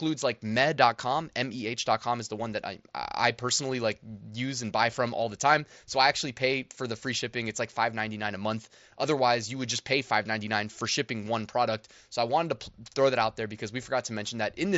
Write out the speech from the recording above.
includes like med.com, meh.com is the one that I I personally like use and buy from all the time. So I actually pay for the free shipping. It's like 5.99 a month. Otherwise, you would just pay 5.99 for shipping one product. So I wanted to throw that out there because we forgot to mention that in this